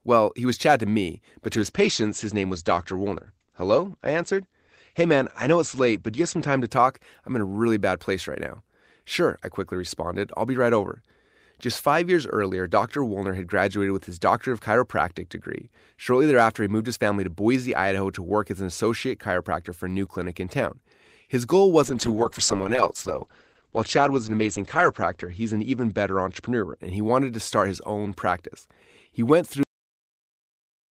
Well, he was Chad to me, but to his patients, his name was Dr. Woolner. Hello? I answered. Hey man, I know it's late, but do you have some time to talk? I'm in a really bad place right now. Sure, I quickly responded. I'll be right over. Just five years earlier, Dr. Woolner had graduated with his Doctor of Chiropractic degree. Shortly thereafter, he moved his family to Boise, Idaho to work as an associate chiropractor for a new clinic in town. His goal wasn't to work for someone else, though. While Chad was an amazing chiropractor, he's an even better entrepreneur, and he wanted to start his own practice. He went through